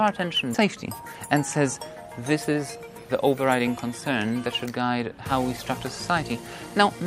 our attention safety and says this is the overriding concern that should guide how we structure society. Now,